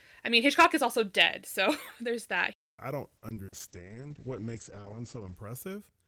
I mean, Hitchcock is also dead, so there's that. I don't understand what makes Allen so impressive.